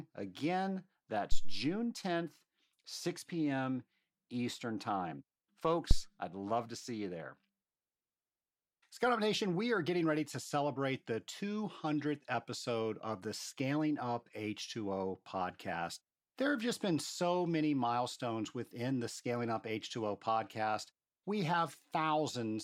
again. That's June 10th 6 p.m. Eastern Time. Folks, I'd love to see you there. Scaling Up Nation, we are getting ready to celebrate the 200th episode of the Scaling Up H2O podcast. There have just been so many milestones within the Scaling Up H2O podcast. We have thousands